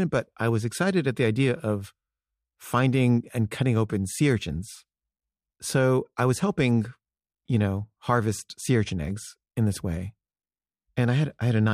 it, but I was excited at the idea of finding and cutting open sea urchins so I was helping, you know, harvest sea urchin eggs in this way. And I had I had a